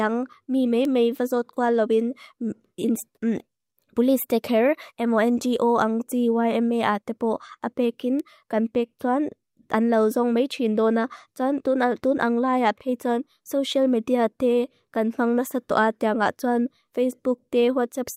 midang mi mei mei vasot kwa lopin police take care emo NGO ang T Y M A a tepo apekin kanpek tuan, anlauzong meikhin tuan, tuan tun ang layat pei tuan, social media te, kan fang nasatua te anga tuan. Facebook te, Whatsapp